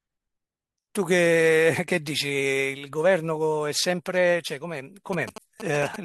Tu che, che dici? Il governo co- è sempre, cioè com'è, com'è, eh,